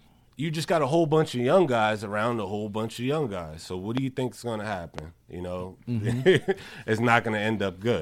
you just got a whole bunch of young guys around a whole bunch of young guys. So what do you think is going to happen? you know mm-hmm. it's not going to end up good